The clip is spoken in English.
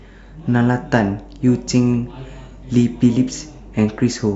Nalla Tan EU Cheng Li Phyllis and Chris Ho